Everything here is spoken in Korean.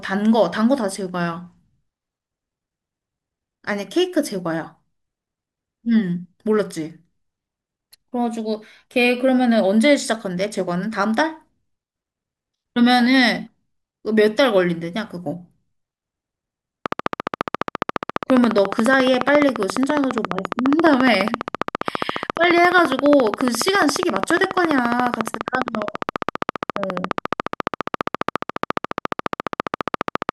단 거, 단거 다 제과야. 아니, 케이크 제과야. 응, 몰랐지? 그래가지고 걔 그러면은 언제 시작한대? 제과는? 다음 달? 그러면은 그 몇달 걸린대냐, 그거. 그러면 너 그 사이에 빨리 그거 신청해가지고 말씀 한 다음에 빨리 해가지고 그 시간, 시기 맞춰야 될 거냐. 같이 달라고.